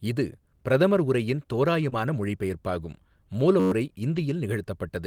இது பிரதமர் உரையின் தோராயமான மொழிபெயர்ப்பாகும் மூலஉரை இந்தியில் நிகழ்த்தப்பட்டது.